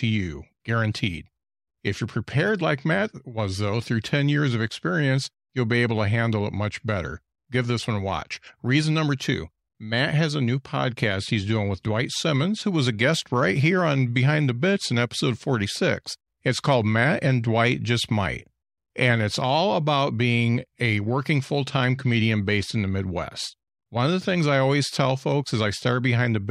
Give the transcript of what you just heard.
to you, guaranteed. If you're prepared like Matt was, though, through 10 years of experience, you'll be able to handle it much better. Give this one a watch. Reason number two Matt has a new podcast he's doing with Dwight Simmons, who was a guest right here on Behind the Bits in episode 46. It's called Matt and Dwight Just Might. And it's all about being a working full time comedian based in the Midwest. One of the things I always tell folks is I started behind the